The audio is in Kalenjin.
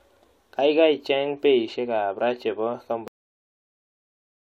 Kaigai cheng' beisiekap ra che po kampunitap